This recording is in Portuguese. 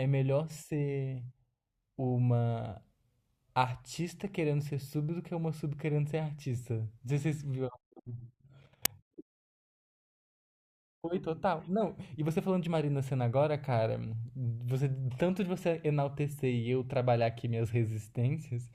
é melhor ser uma artista querendo ser sub do que uma sub querendo ser artista. Não sei se Vocês viram? Foi total. Não, e você falando de Marina Sena agora, cara, você, tanto de você enaltecer e eu trabalhar aqui minhas resistências,